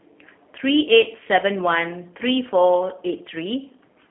three eight seven one three four eight three